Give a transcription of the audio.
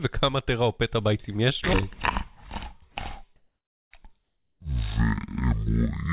וכמה טרה או פטאבייטים יש לו. והם רואים